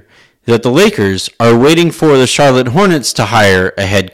that the Lakers are waiting for the Charlotte Hornets to hire a head